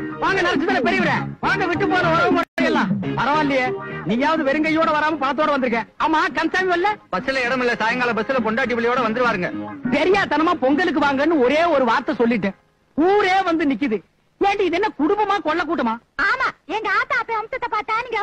வாங்க நரசிதன பெரியவர வாங்க விட்டு போன உறவு முறையெல்லாம் பரவாயில்லையே நீயாவது வெறுங்கையோட வராம பணத்தோட வந்திருக்க ஆமா கன்சாமி வரல பஸ்ல இடம் இல்ல சாயங்கால பஸ்ல பொண்டாட்டி பிள்ளையோட வந்துருவாருங்க பெரியாத்தனமா பொங்கலுக்கு வாங்கன்னு ஒரே ஒரு வார்த்தை சொல்லிட்டேன் ஊரே வந்து நிக்குது ஏண்டி இது என்ன குடும்பமா கொல்ல கூட்டமா ஆமா எங்க ஆத்தா அப்ப அம்சத்தை பார்த்தா நீங்க